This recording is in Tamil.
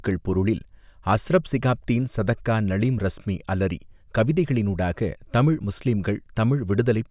பொருளில் அஸ்ரப்சிகாப்தீன் ஸதக்கா நளீம் றஸ்மி அலறி கவிதைகளினூடாக தமிழ் முஸ்லிம்கள் தமிழ் விடுதலை